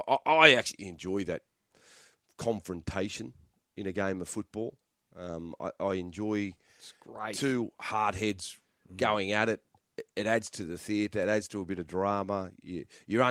I, I actually enjoy that confrontation in a game of football. Um, I, I, enjoy two hard heads mm. going at it. It adds to the theatre. It adds to a bit of drama. You, you're